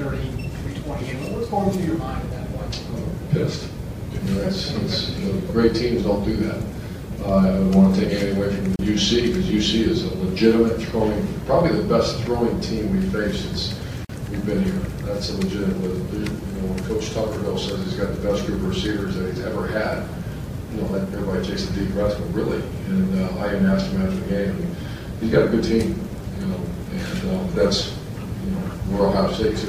30, 328. What going through your mind at that point? Oh, pissed. It's, it's, you know, great teams don't do that. I don't want to take anything away from UC because UC is a legitimate throwing, probably the best throwing team we've faced since we've been here. That's a legitimate. You know, when Coach Tuberville says he's got the best group of receivers that he's ever had, you know, everybody takes a deep breath, but really, and uh, I am asked him after the game, he's got a good team, you know, and um, that's, you know, we're Ohio State